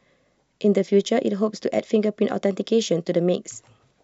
in the future IT hopes to add fingerprint authentication to the mix